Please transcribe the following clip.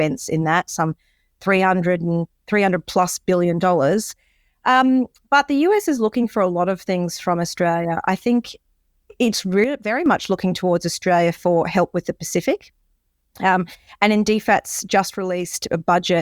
expense in that, some 300 and 300 plus billion dollars. Um, but the US is looking for a lot of things from Australia. I think it's re- very much looking towards Australia for help with the Pacific. Um, and in DFAT's just released budget,